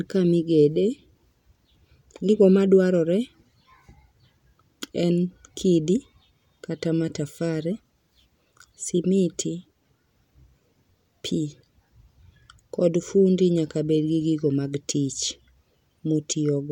kama igede, gigo madware en kidi, kata matafari, simiti ,pii kod fundi nyaka bedgi gigo mag tich motiyo